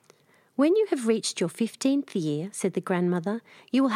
When you have reached your fifteenth year, said the grandmother, you will